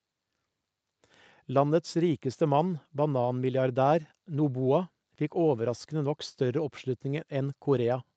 Landets rikeste mann , bananmilliardær Noboa, fikk overraskende nok større oppslutning enn Correa.